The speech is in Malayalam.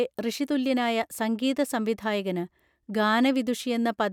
ഋഷിതുല്യനായ സംഗീത സംവിധായകന് ഗാനവിദുഷിയെന്ന